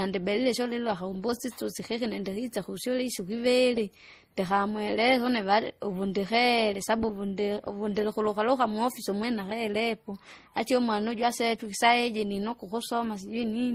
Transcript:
nandiberile isyule lwaka umbusise susikeke nendehisa kusyule isiku ivili, ndikamweleka une vali uvundikele sabuvundi uvundi lukulukaluka muofisi umwene akeleko, atie umesna uju asetu kisaiji niniko ukusoma sijui nini,